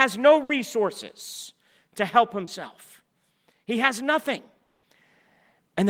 has no resources to help himself, he has nothing. And